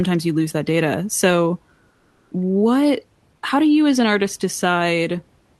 sometimes you lose that data. So, what? How do you, as an artist, decide